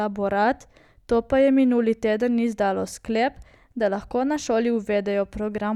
elaborat, to pa je minuli teden izdalo sklep, da lahko na šoli uvedejo program